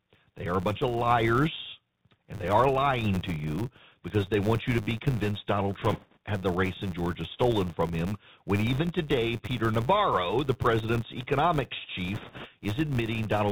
They are a bunch of liars and they are lying to you because they want you to be convinced Donald Trump had the race in Georgia stolen from him when even today Peter Navarro, the president's economics chief, is admitting Donald